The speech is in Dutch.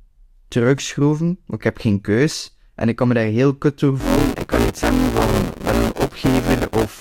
terugschroeven, maar ik heb geen keus. En ik kan me daar heel kut door voelen. Ik kan iets hebben van ben een opgever of